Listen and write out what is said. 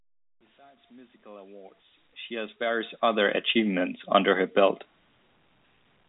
Besides musical awards, she has various other achievements under her belt.